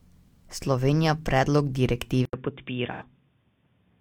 Slovenija predlog direktive podpira.